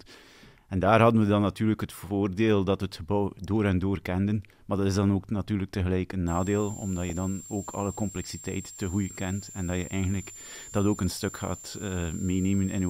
En daar hadden we dan natuurlijk het voordeel dat we het gebouw door en door kenden. Maar dat is dan ook natuurlijk tegelijk een nadeel, omdat je dan ook alle complexiteit te goed kent. En dat je eigenlijk dat ook een stuk gaat eh, meenemen in je